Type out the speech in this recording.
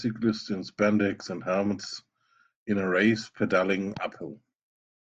bicyclists in spandex and helmets in a race pedaling uphill.